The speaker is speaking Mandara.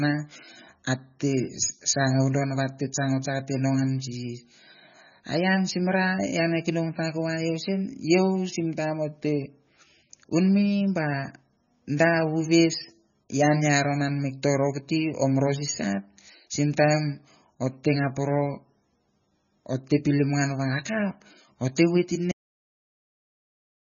ate vadon va ate chang va chak tena ngan mi sisi ah ian simi ra eh kinan ah kavo iau shin iau sim taim or teun or te unmi by da vyvus yang mi puk rokati or ro sisat sim taim tem poro or te pilim ngan or